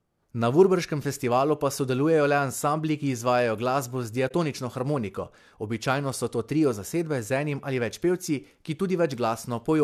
Na Vurberškem festivalu pa sodelujejo le ansambli, ki izvajajo glasbo z diatonično harmoniko, običajno so to trio zasedbe z enim ali več pevci, ki tudi večglasno pojo.